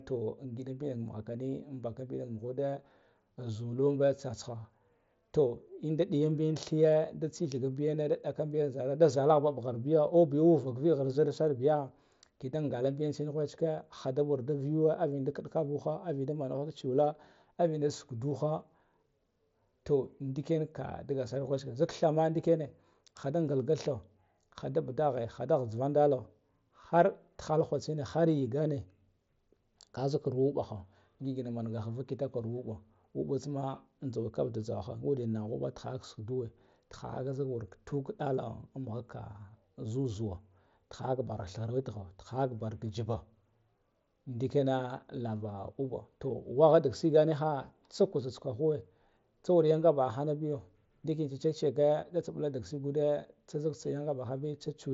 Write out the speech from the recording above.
to angiɗan mbiyanka mughakani ba ka kiyan mughuda an zulun mba, to in da ɗiyan thiye da tsiɗga mbiyena da ɗakambiyan ka zara ba zalagha ba mbighar biyo au zalagha ba mbighar biyo aubiya ova ka vighar zirsar biga kida nsala mbin tsin ghwatske ha da war da v ayuwa av ina da kiɗka vuha avina mana wurtsala avina da sukduha to ndikenk a digal sar ka ghwatseke zik thama na ikene haɗa ngilga than hada budaghe hada ghighvandalo har jihal hud tsine har gigan e ka zila ru uɓaha ngig ina n anga vuk kitak ha ru uɓo uɓan ma an jhaukada kavdo jhawaha ngig ina nah uɓa tihaha sukduwe tiha zika wur tu ka dala mugha ka zuzuwa, tiha ka bar vhighir wit igha tiha ka bar ki jiba ndikena lava uɓa to, wagha dika siga niha tsa le uba tsukwahuwe tsa wur yanga baha hana biyo ndikna tsa tsitseke tsa ɓla dik shigode tsa zik tsa yanga